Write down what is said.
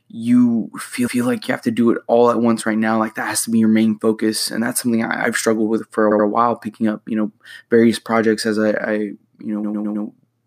you feel like you have to do it all at once right now like that has to be your main focus and that's something I, have struggled with for a while picking up you know various projects as I, I you know